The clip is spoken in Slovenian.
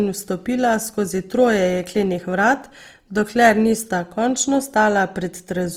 in vstopila skozi troje jeklenih vrat, dokler nista končno stala pred